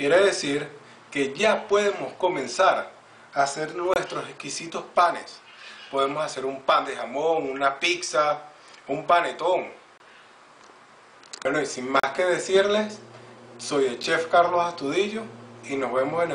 quiere decir que ya podemos comenzar a hacer nuestros exquisitos panes podemos hacer un pan de jamón, una pizza, un panetón. Bueno, y sin más que decirles, soy el chef Carlos Astudillo y nos vemos en el